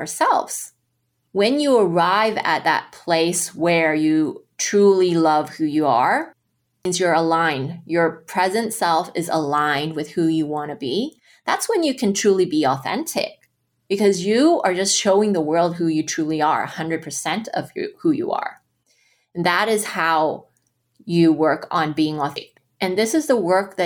ourselves. When you arrive at that place where you truly love who you are, means you're aligned. Your present self is aligned with who you want to be. That's when you can truly be authentic because you are just showing the world who you truly are, 100% of who you are. And that is how you work on being authentic and this is the work that